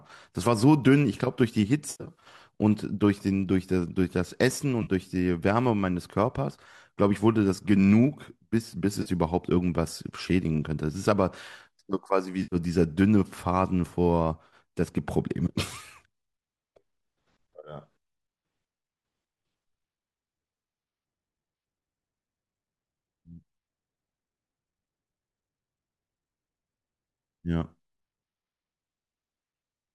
Das war so dünn, ich glaube, durch die Hitze und durch den, durch der, durch das Essen und durch die Wärme meines Körpers, glaube ich, wurde das genug, bis, bis es überhaupt irgendwas schädigen könnte. Es ist aber so quasi wie dieser dünne Faden vor, das gibt Probleme. Ja, Ja.